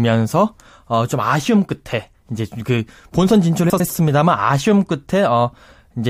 지면서 어, 좀 아쉬움 끝에 이제 그 본선 진출했었습니다만 을 아쉬움 끝에 어, 이제